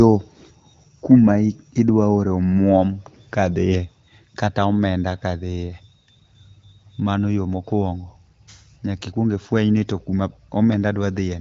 yo kuma idwaoro omwom kadhiye kata omenda ka dhiye. Mano yo mokwongo. Nyaka ikwong ifweny ni to kuma omenda dwa dhiye